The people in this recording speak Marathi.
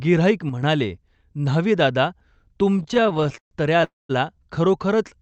गिऱ्हाईक म्हणाले, न्हावीदादा, तुमच्या वस्तऱ्याला खरोखरच